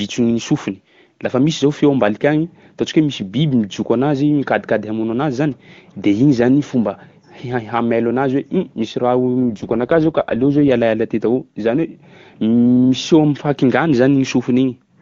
bitro ny sofiny. Lafa misy zao feo ambaliky agny, ataontsika hoe misy biby mijoko anazy, mikadikady hamono anazy zany de igny zany fomba hiha- hahamailo anazy hoe: mh! Misy raha o- mijoko anakah zao ka, aleo zaho hialahiala teto avao. Zany hoe miseho am'fahakingany zany igny sofiny igny.